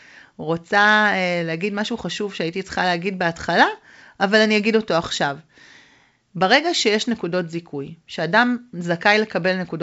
רוצה אה, להגיד משהו חשוב שהייתי צריכה להגיד בהתחלה, אבל אני אגיד אותו עכשיו. ברגע שיש נקודות זיכוי, שאדם זכאי לקבל נקודות